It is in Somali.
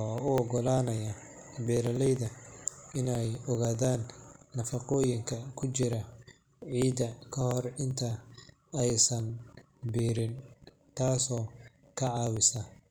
oo u oggolaanaya beeraleyda in ay ogaadaan nafaqooyinka ku jira ciidda ka hor inta aysan beerin, taasoo ka caawisa